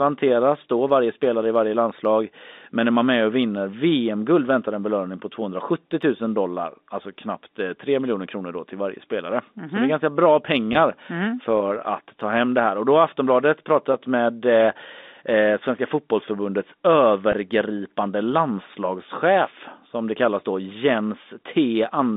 garanteras då varje spelare i varje landslag. Men när man är med och vinner VM-guld väntar en belöning på 270 000 dollar, alltså knappt knappt eh, 3 miljoner kronor då till varje spelare. Mm. Så det är mhm. ganska bra pengar mm. för att ta hem det här. Och då har Aftonbladet pratat med eh, eh, Svenska fotbollsförbundets övergripande landslagschef som det kallas då, Jens T